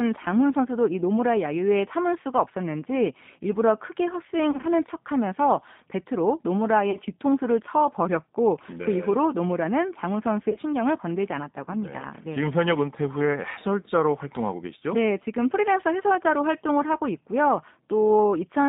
장훈 선수도 이 노무라 야유에 참을 수가 없었는지 일부러 크게 헛스윙을 하는 척하면서 배트로 노무라의 뒤통수를 쳐버렸고 그 네. 그 이후로 노무라는 장훈 선수의 신경을 건들지 않았습니다. 않았다고 합니다. 네. 네. 지금 현역 은퇴 후에 해설자로 활동하고 계시죠? 네, 지금 프리랜서 해설자로 활동을 하고 있고요. 또